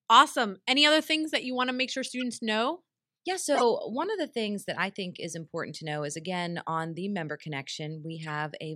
Awesome. Any other things that you want to make sure students know yeah, so one of the things that I think is important to know is again, on the member connection, we have a